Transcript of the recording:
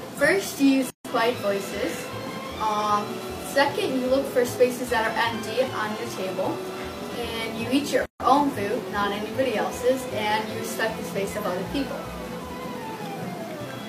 First, you use quiet voices. Um, second, you look for spaces that are empty on your table. And you eat your own food, not anybody else's, and you respect the space of other people.